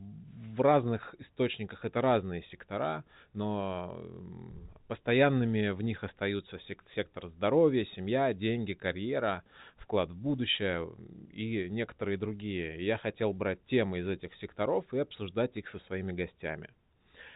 в разных источниках это разные сектора, но постоянными в них остаются сектор здоровья, семья, деньги, карьера, вклад в будущее и некоторые другие. Я хотел брать темы из этих секторов и обсуждать их со своими гостями.